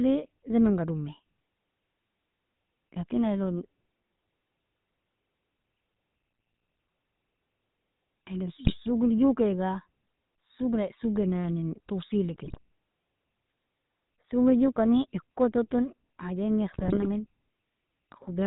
zimanga dummi, lakin ailon sugil jukeaga sug sug gena yani in tawsil lekin, sugil jukani irkototon hajainga ikhtarnamen, khodara